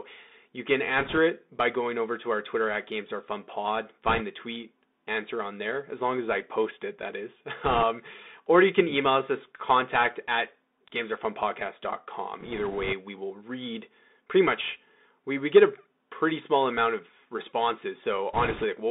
you can answer it by going over to our Twitter at Games Are Fun Pod, find the tweet, answer on there, as long as I post it, that is. Um, or you can email us as contact at gamesarefunpodcast.com. Either way, we will read pretty much, we, we get a pretty small amount of responses. So honestly, like, we'll